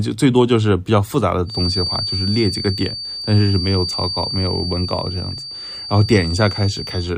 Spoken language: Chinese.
就最多就是比较复杂的东西的话，就是列几个点，但是是没有草稿、没有文稿这样子，然后点一下开始，开始